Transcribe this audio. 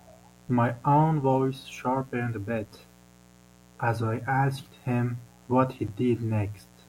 My own voice sharpened a bit as I asked him what he did next.